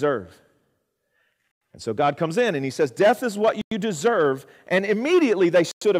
deserve. And so God comes in and he says, Death is what you deserve, and immediately they should have